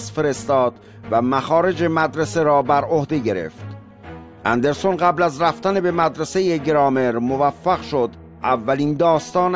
فرستاد و مخارج مدرسه را بر عهده گرفت اندرسون قبل از رفتن به مدرسه گرامر موفق شد اولین داستانش